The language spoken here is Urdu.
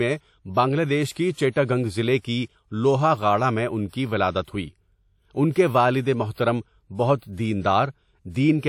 میں بنگلہ دیش کی چیٹاگنگ ضلع کی لوهاغاڑا میں انکی ولادت هوئی، انکے والد محترم بہت دیندار، دین